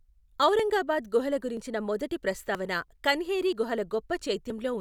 ఔరంగాబాద్ గుహల గురించిన మొదటి ప్రస్తావన కన్హేరి గుహల గొప్ప చైత్యంలో